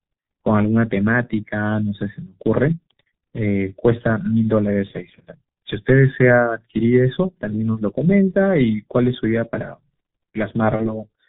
con alguna temática, no sé, se me ocurre, eh, cuesta mil dólares adicional. Si usted desea adquirir eso, también nos lo comenta y cuál es su idea para plasmarlo